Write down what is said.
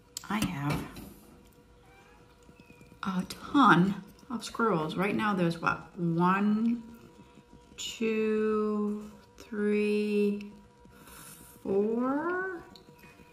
I have a ton of squirrels. Right now there's what, one, two, three, four?